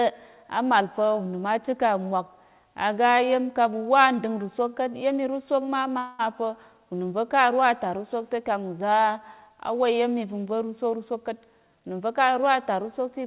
amalpa̱ unìm achikan mwak agayem kaɓu wa nding rusok ka̱t iyem irusok ma mapa̱ unìm va̱ ka rwa atakrusok te kang uva awayem ivəngva̱ rusok ka̱t nim va̱ ka rwa takrusok ti